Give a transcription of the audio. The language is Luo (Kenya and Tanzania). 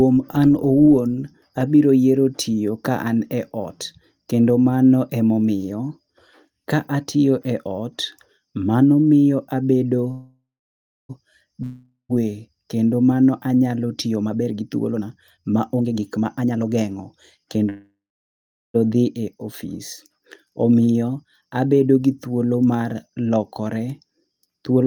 an owuon, abiro yiero tiyo ka an eot. Kendo mano emomiyo, ka atiyo eot, mano miyo abedo kwe kendo mano anyalo tiyo maber gi thuolona maonge gik ma anyalo geng'o kendo dhi e ofis. Omiyo abedo gi thuolo mar lokore, thuolo